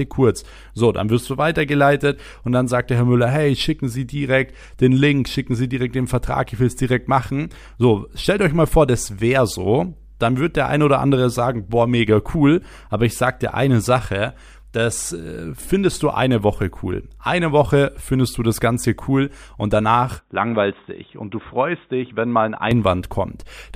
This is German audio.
kurz. So, dann wirst du weitergeleitet und dann sagt der Herr Müller, hey, schicken Sie direkt den Link, schicken Sie direkt den Vertrag, ich will es direkt machen. So, stellt euch mal vor, das wäre so, dann wird der ein oder andere sagen, boah, mega cool. Aber ich sag dir eine Sache, das äh, findest du eine Woche cool. Eine Woche findest du das Ganze cool und danach langweilst dich und du freust dich, wenn mal ein Einwand kommt.